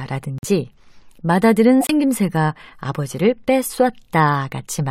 맏아들은 생김새가 아버지를 뺏쏘다 같이